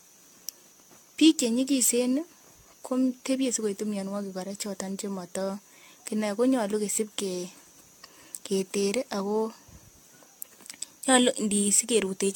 biik che nyigisen kotebye si koitu mianwogik choto che motokinoi konyolu kisib keter ago nyolu sigerutechin